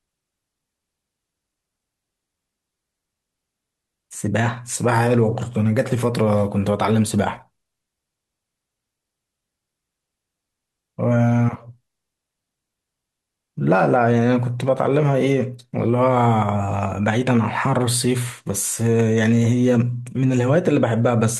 سباحة السباحة حلوة كنت أنا جات لي فترة كنت بتعلم سباحة آه، لا لا يعني انا كنت بتعلمها ايه اللي هو بعيدا عن حر الصيف بس يعني هي من الهوايات اللي بحبها بس